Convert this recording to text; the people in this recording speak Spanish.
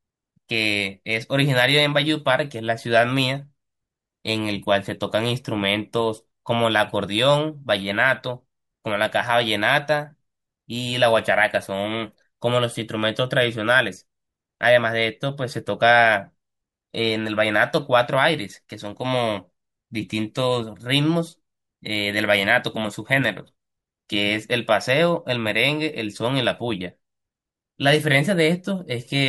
que es originario en Valledupar, que es la ciudad mía, en el cual se tocan instrumentos como el acordeón, vallenato, como la caja vallenata y la guacharaca, son como los instrumentos tradicionales. Además de esto, pues se toca eh, en el vallenato cuatro aires, que son como distintos ritmos eh, del vallenato, como subgéneros, que es el paseo, el merengue, el son y la puya. La diferencia de estos es